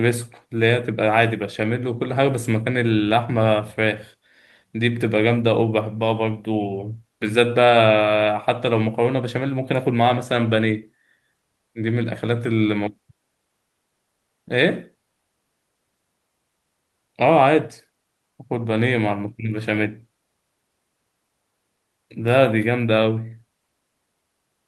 اللي هي تبقى عادي بشاميل وكل حاجة بس مكان اللحمة فراخ دي بتبقى جامدة أوي بحبها برضو بالذات بقى حتى لو مكرونة بشاميل ممكن آكل معاها مثلا بانيه دي من الأكلات اللي مو... إيه؟ آه عادي آكل بانيه مع المكرونة بشاميل ده دي جامدة أوي